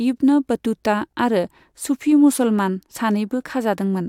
इब्न Battuta आरो सुफि मुसलमान सानैबो खाजादोंमोन।